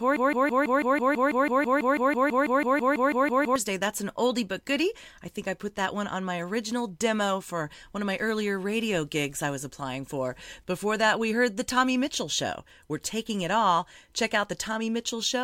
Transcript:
Tori Thursday. That's an oldie but goodie. I think I put that one on my original demo for one of my earlier radio gigs I was applying for. Before that, we heard The Tommy Mitchell Show. We're taking it all. Check out The Tommy Mitchell Show